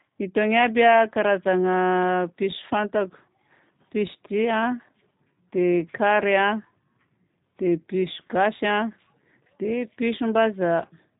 Itony aby a karazagna piso fantako: piso dia, dia kary a, dia piso gasy a dia pisom-bazaha.